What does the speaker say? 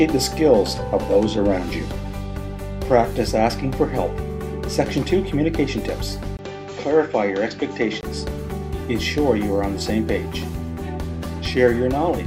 the skills of those around you. Practice asking for help. Section 2 Communication Tips. Clarify your expectations. Ensure you are on the same page. Share your knowledge.